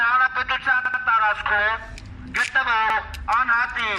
տարածքում գտնվող անհատի